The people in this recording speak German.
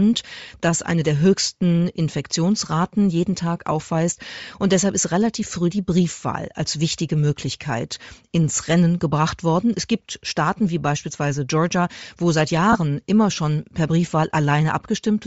das das eine der höchsten Infektionsraten jeden Tag aufweist. Und deshalb ist relativ früh die Briefwahl als wichtige Möglichkeit ins Rennen gebracht worden. Es gibt Staaten wie beispielsweise Georgia, wo seit Jahren immer schon per Briefwahl alleine abgestimmt